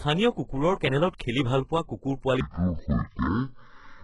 স্থানীয় কুকুৰৰ কেনেলত খেলি ভাল পোৱা কুকুৰ পোৱালিটোৰ সৈতে